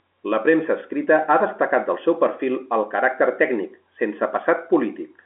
La premsa escrita ha destacat del seu perfil el caràcter tècnic, sense passat polític.